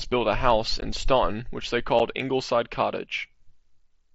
built a house in Staunton which they called the "Ingleside Cottage".